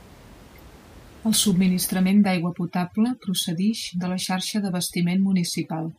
El subministrament d'aigua potable procedix de la xarxa d'abastiment municipal.